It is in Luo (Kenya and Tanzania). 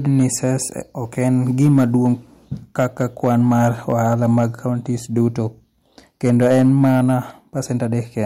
ni Cess ne ok en gima duong' kaka kwan mar ohala mag counties duto, kendo ne en mana pasent 3